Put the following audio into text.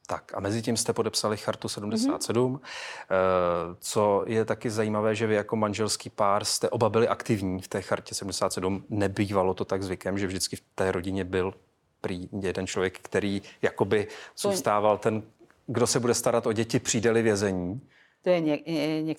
Tak a mezi tím jste podepsali Chartu 77, mm-hmm. Eh, co je taky zajímavé, že vy jako manželský pár jste oba byli aktivní v té Chartě 77. Nebývalo to tak zvykem, že vždycky v té rodině byl prý jeden člověk, který jakoby zůstával ten, kdo se bude starat o děti, přijde-li vězení. To je ně, ně,